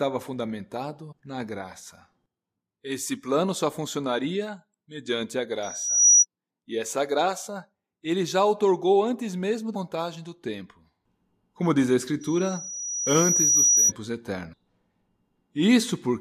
estava fundamentado na graça. Esse plano só funcionaria mediante a graça. E essa graça ele já outorgou antes mesmo contagem do tempo. Como diz a Escritura, antes dos tempos eternos. Isso